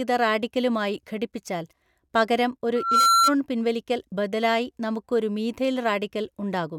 റാഡിക്കലുമായി ഘടിപ്പിച്ചാൽ പകരം ഒരു ഇലക്ട്രോൺ പിൻവലിക്കൽ ബദലായി നമുക്ക് ഒരു മീഥൈൽ റാഡിക്കൽ ഉണ്ടാകും.